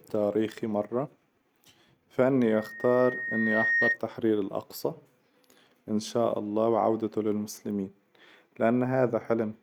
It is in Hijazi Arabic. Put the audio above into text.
تاريخي مرة، فإني اختار إني أحظر تحرير الأقصى إن شاء الله وعودته للمسلمين، لأن هذا حلم